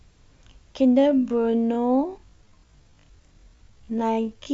Kinder Bueno Nike